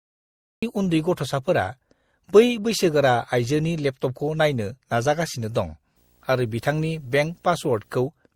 उन्दै गथ'साफोरा बै बैसोगोरा आइजोनि लेपटपखौ नायनो नाजागासिनो दं आरो बिथांनि बेंक पासवर्डखौ